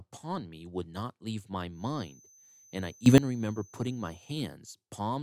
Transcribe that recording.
upon me would not leave my mind. And I even remember putting my hands, palms